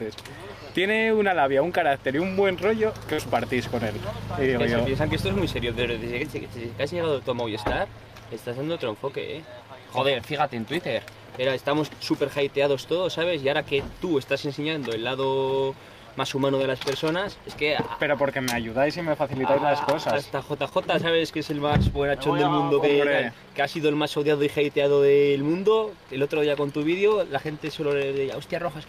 tiene una labia, un carácter y un buen rollo que os partís con él. piensan que esto es muy serio, pero desde que, has llegado a Star, estás dando otro enfoque, ¿eh? Joder, fíjate en Twitter. Era, estamos súper haiteados todos, ¿sabes? Y ahora que tú estás enseñando el lado más humano de las personas. Es que. Pero porque me ayudáis y me facilitáis las cosas. Hasta JJ, ¿sabes? Que es el más buenachón del mundo, que, que, ha sido el más odiado y hateado del mundo. El otro día con tu vídeo, la gente solo le decía, hostia Rojas, qué